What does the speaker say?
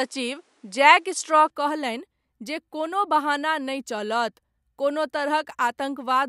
सचिव Jack Straw कहलनि, जे 'कोनो बहाना नहि चलत, कोनो तरहक आतङ्कवादक,